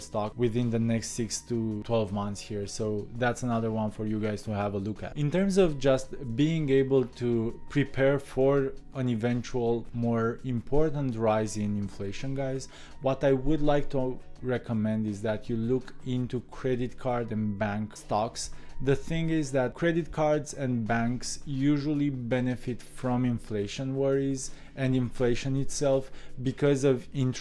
stock within the next six to 12 months here so that's another one one for you guys to have a look at. In terms of just being able to prepare for an eventual more important rise in inflation guys, what I would like to recommend is that you look into credit card and bank stocks the thing is that credit cards and banks usually benefit from inflation worries and inflation itself because of interest